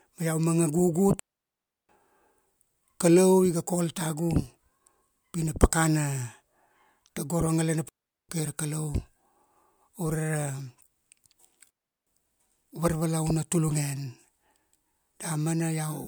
ma iau managa gugu Kalau iga call tagu, pi na pakana tara, tago ra ngalana kai ra Kalau, ure ra, varvalaun na tulungen. Da mana iau